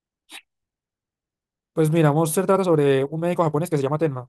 Pues mira, Monster trata sobre un médico japonés que se llama Tenma.